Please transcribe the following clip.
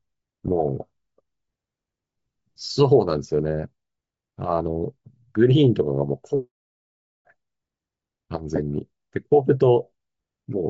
もう、そうなんですよね。あの、グリーンとかがもうこ完全に。で、こうると、も